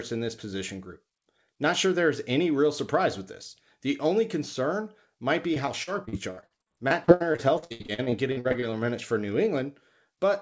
in this position group. Not sure there is any real surprise with this. The only concern might be how sharp each are. Matt Turner is healthy again and getting regular minutes for New England, but